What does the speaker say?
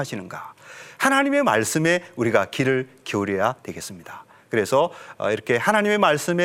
말씀하시는가? 하나님의 말씀에 우리가 귀를 기울여야 되겠습니다. 그래서 어, 이렇게 하나님의 말씀에